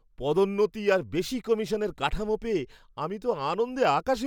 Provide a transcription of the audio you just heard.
পদোন্নতি আর বেশি কমিশনের কাঠামো পেয়ে আমি তো আনন্দে আকাশে